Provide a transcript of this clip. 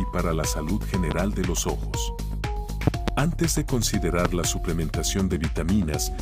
para la salud general de los ojos. Antes de considerar la suplementación de vitaminas,